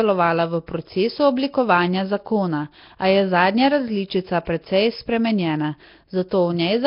sodelovala v procesu oblikovanja zakona, a je zadnja različica precej spremenjena, zato o njej